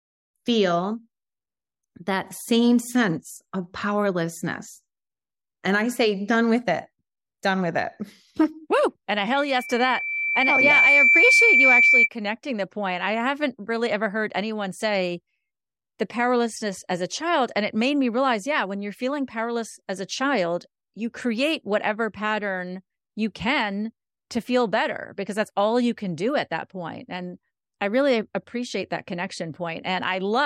feel that same sense of powerlessness. And I say, done with it, done with it. Woo! And a hell yes to that. And yeah, yes. I appreciate you actually connecting the point. I haven't really ever heard anyone say the powerlessness as a child. And it made me realize, yeah, when you're feeling powerless as a child, you create whatever pattern you can to feel better because that's all you can do at that point. And I really appreciate that connection point. And I love